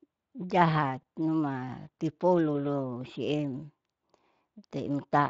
jahat numa tipolulo siem itae mutau